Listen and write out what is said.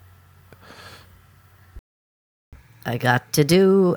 I got to do